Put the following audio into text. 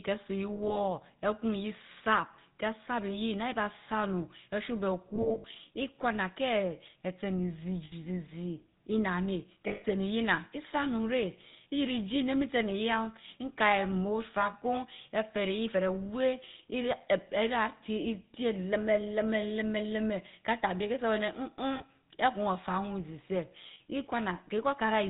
keh soyii woor ekun iyia sarb heh saarb iyii neh baa sa onun, esho bekwu ikwana keh eeh sen izii jizizi nnan neh, keh tsen iyii nnan, isa onun keh ibii ijii neh min tsen iyi yan nka emo fa kun efere iyii ifere weh ilaa eee eya ti itie leme leme leme leme reh taa bie keh sef eerun eneh mmhm ekun hor fa owun zi sef ikoana because kaa ra